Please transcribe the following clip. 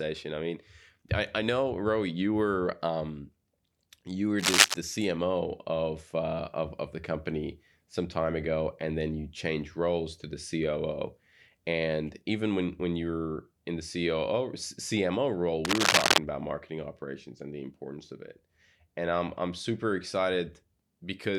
I mean, I, I know, Rowie, you were um, you were this the CMO of, uh, of of the company some time ago, and then you changed roles to the COO. And even when, when you're in the COO, CMO role, we were talking about marketing operations and the importance of it. And I'm, I'm super excited because